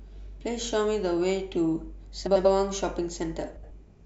Please Show Me The Way to Sembawang Shopping Centre